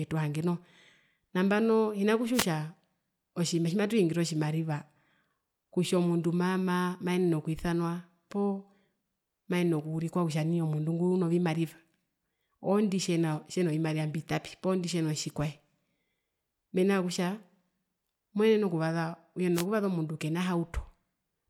kuyeta ohange noho nambano hina kutjiwa kutja otjima tjimatuhingire otjimariva kutja omundu maa maa maenene okwisanwa poo maenene okuurikwa kutja nai omundu ngo uno vimariva oondi tjena tjeno vimariva mbitapi poo ndi tjeno tjikwae? Mena rokutja moenene okuvasa uyenena okuvasa omundu kena hauto